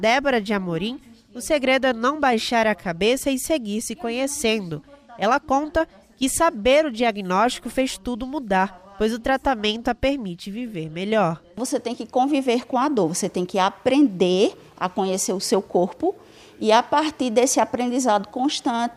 Débora de Amorim, o segredo é não baixar a cabeça e seguir se conhecendo. Ela conta que saber o diagnóstico fez tudo mudar pois o tratamento a permite viver melhor. Você tem que conviver com a dor, você tem que aprender a conhecer o seu corpo e, a partir desse aprendizado constante,